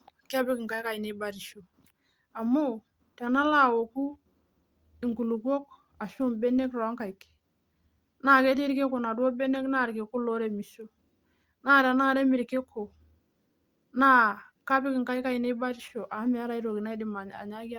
kepik inkaik ainei batisho amu tenalo aoku inkulupuok ashu imbenek tonkaik naa ketii irkiku inaduo benek naa irkiku loremisho naa tenaarem irkiku naa kapik inkaik ainei batisho amu meeta aitoki naidim anya anyaaki